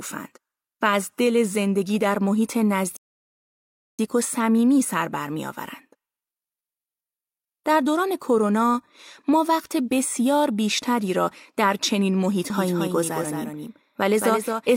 معروفند و از دل زندگی در محیط نزدیک و صمیمی سر برمیآورند. در دوران کرونا ما وقت بسیار بیشتری را در چنین محیطهایی میگذرانیم و لذا